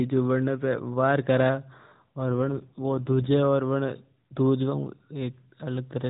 मारवा पर अनमु आवाज आवे। ड्रम घणी जगह